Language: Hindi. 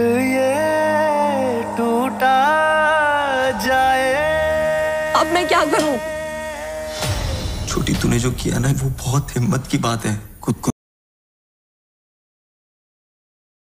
अब मैं क्या करूं? छोटी तूने जो किया ना वो बहुत हिम्मत की बात है खुद को नहीं